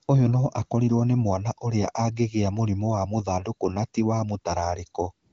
Ũyũ no akorirwo nĩ mwana, ũrĩa angĩgia mũrimũ wa mũthandũkũ na ti wa mũtarariko.